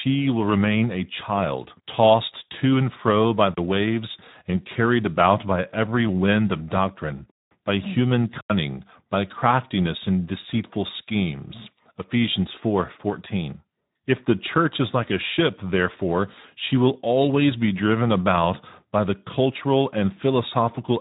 she will remain a child, tossed to and fro by the waves and carried about by every wind of doctrine, by human cunning, by craftiness and deceitful schemes. Ephesians 4:14. if the church is like a ship, therefore, she will always be driven about by the cultural and philosophical